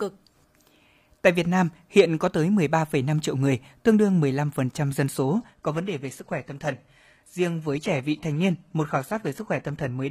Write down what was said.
cực. Tại Việt Nam, hiện có tới 13,5 triệu người, tương đương 15% dân số, có vấn đề về sức khỏe tâm thần. Riêng với trẻ vị thành niên, một khảo sát về sức khỏe tâm thần mới